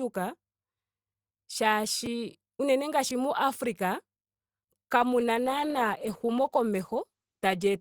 shaashi unene ngaashi mu afrika. kamuna naana ehukomokomeho tali